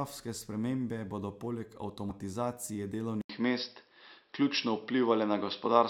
spremembe bodo poleg avtomatizacije delovnih mest ključno vplivale na gospodarsko